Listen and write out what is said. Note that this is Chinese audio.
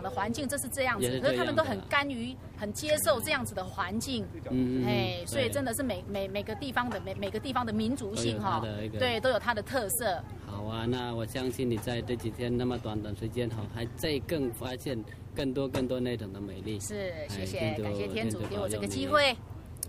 的环境就是这样子，可是他们都很甘于、很接受这样子的环境。嗯嗯。哎，所以真的是每、每、每个。地方的每每个地方的民族性哈，对，都有它的特色。好啊，那我相信你在这几天那么短短时间哈，还在更发现更多更多那种的美丽。是，谢谢，感谢天主给我这个机会。